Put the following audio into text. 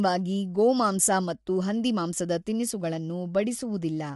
ಗೋಮಾಂಸ ಮತ್ತು ಹಂದಿಮಾಂಸದ ತಿನಿಸುಗಳನ್ನು ಬಡಿಸುವುದಿಲ್ಲ.